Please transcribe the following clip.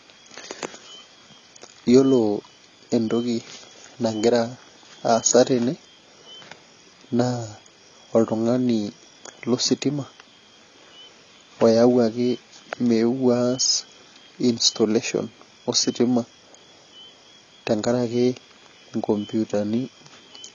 Yiolo entoki nagira aasa tene naa oltungani lositima oyawuaki oyeuo aas installation ositima tenkaraki nkoputani